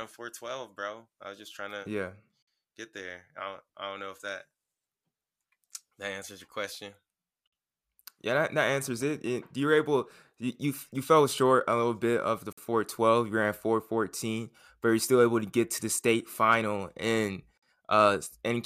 412, bro. I was just trying to yeah get there. I don't, I don't know if that that answers your question. Yeah, that, that answers it. it. You were able, you, you fell short a little bit of the 412. You ran 414, but you're still able to get to the state final in uh in